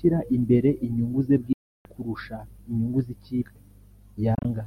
imbere inyungu ze bwite kurusha inyungu z’ikipe (Yanga)